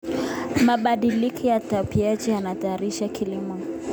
Mabadiliko ya tabianchi yanahatarisha kilimo.